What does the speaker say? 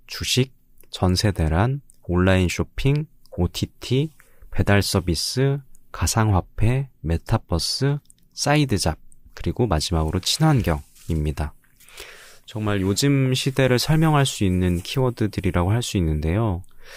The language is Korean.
주식, 전세대란 온라인 쇼핑, OTT, 배달 서비스, 가상화폐, 메타버스, 사이드 잡, 그리고 마지막으로 친환경입니다. 정말 요즘 시대를 설명할 수 있는 키워드들이라고 할 수 있는데요.